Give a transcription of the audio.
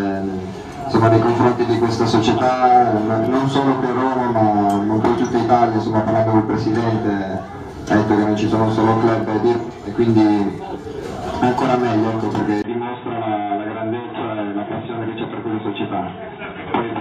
insomma, nei confronti di questa società, non solo per Roma ma un po' in tutta Italia, insomma, parlando con il Presidente ha detto che non ci sono solo club e quindi ancora meglio ecco, perché dimostra la, la, grandezza e la passione che c'è per quelle società. Poi per